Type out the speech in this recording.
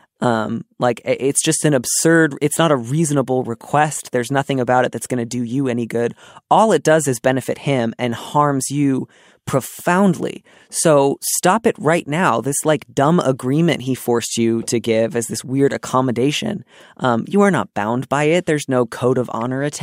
Um, like it's just an absurd, it's not a reasonable request. There's nothing about it that's going to do you any good. All it does is benefit him and harms you profoundly. So stop it right now. This like dumb agreement he forced you to give as this weird accommodation. Um, you are not bound by it. There's no code of honor